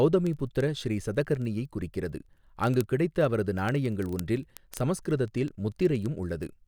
கௌதமிபுத்ர ஸ்ரீ சதகர்ணியைக் குறிக்கிறது, அங்கு கிடைத்த அவரது நாணயங்கள் ஒன்றில் சமஸ்கிருதத்தில் முத்திரையும் உள்ளது.